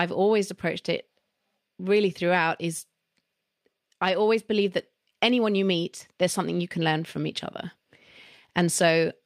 I've always approached it, really throughout, is I always believe that anyone you meet, there's something you can learn from each other. And so